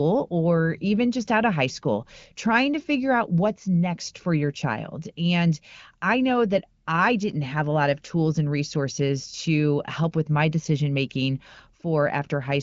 or even just out of high school trying to figure out what's next for your child. And I know that I didn't have a lot of tools and resources to help with my decision making for after high